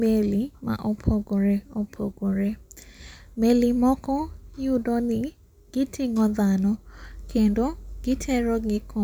meli maopogore opogore. Meli moko yudoni giting'o kendo giterogi